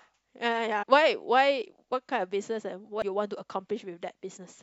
ya ya ya why why what kind of business and what you want to accomplish with that business